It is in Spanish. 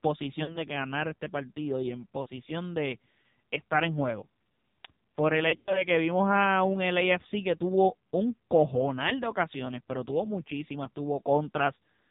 posición de ganar este partido y en posición de estar en juego. Por el hecho de que vimos a un LAFC que tuvo un cojonal de ocasiones, pero tuvo muchísimas, tuvo contras,